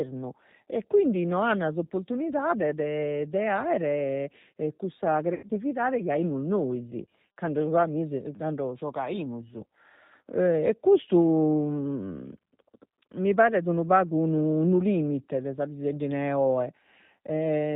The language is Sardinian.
e quindi no an s'opportunidade de de aer e custa creatividade chi aimus nois, cando cando giogaimus, e e custu mi paret unu pagu unu limite de sa piseddina 'e oe